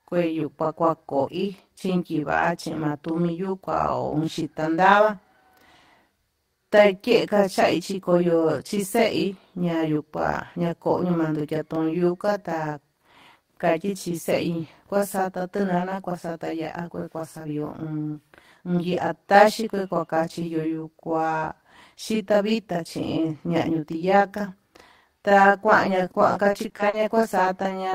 kueyu kua kua koí inchivachi makuyi nokaú, chohitan ndava takey kaxaí ndikon yo'ó tyixeí ña'a yuu kua konyo mayukia nayuu katá, kachichi xeí kuaxata tunana kuaxata ta ya'á kue kuaxayión iha taxhi kachiyuyukua xhitavita chin ñañu tiyaká, takuaña kuan kaxitaxa tuñaña ña'a